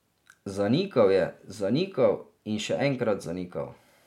Zanikal je, zanikal in še enkrat zanikal.